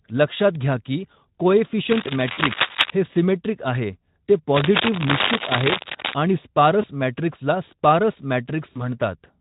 लक्षात घ्या की कोएफिशियंट मॅट्रिक्स हे सिमेट्रिक आहे ते पॉझिटिव्ह निश्चित आहे आणि स्पारस मॅट्रिक्सला स्पारस मॅट्रिक्स म्हणतात.